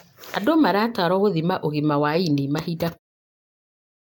Andũ maratarwo gũthima ũgima wa ini mahinda kwa mahinda.